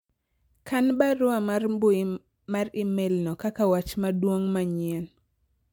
kan barua mar mbui mar email no kaka wach maduong' manyien